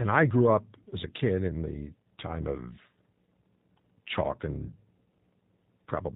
I grew up as a kid in the time of chalk and probably